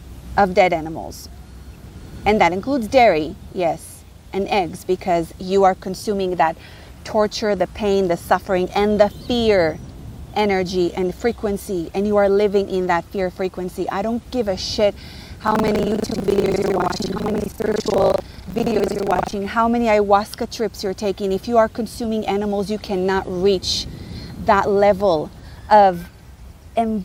of dead animals. And that includes dairy, yes, and eggs, because you are consuming that torture, the pain, the suffering, and the fear energy and frequency. And you are living in that fear frequency. I don't give a shit how many YouTube videos you're watching, how many spiritual videos you're watching, how many ayahuasca trips you're taking. If you are consuming animals, you cannot reach that level of